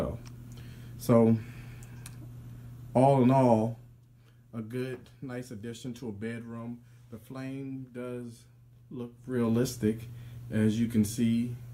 well. So all in all, a good, nice addition to a bedroom. The flame does look realistic, as you can see